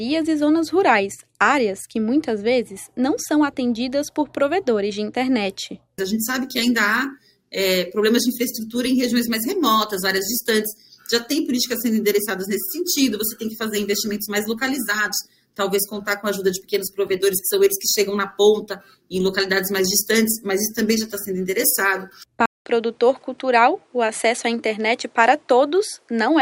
e zonas rurais, áreas que muitas vezes não são atendidas por provedores de internet. A gente sabe que ainda há é, problemas de infraestrutura em regiões mais remotas, áreas distantes. Já tem políticas sendo endereçadas nesse sentido, você tem que fazer investimentos mais localizados, talvez contar com a ajuda de pequenos provedores, que são eles que chegam na ponta, em localidades mais distantes, mas isso também já está sendo endereçado. Para o produtor cultural, o acesso à internet para todos não